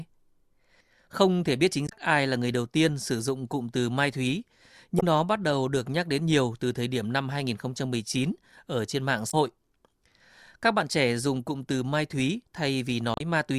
Không thể biết chính ai là người đầu tiên sử dụng cụm từ Mai Thúy, nhưng nó bắt đầu được nhắc đến nhiều từ thời điểm năm 2019 ở trên mạng hội. Các bạn trẻ dùng cụm từ Mai Thúy thay vì nói ma